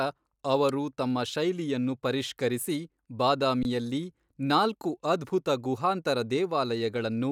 ಅವರು ತಮ್ಮ ಶೈಲಿಯನ್ನು ಪರಿಷ್ಕರಿಸಿ ಬಾದಾಮಿಯಲ್ಲಿ ನಾಲ್ಕು ಅದ್ಭುತ ಗುಹಾಂತರ ದೇವಾಲಯಗಳನ್ನು